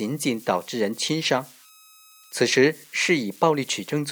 仅仅导致人轻伤，此时是以暴力取证罪